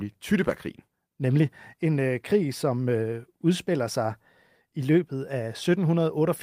Tyttebergkrigen. Nemlig en øh, krig, som øh, udspiller sig i løbet af 1788,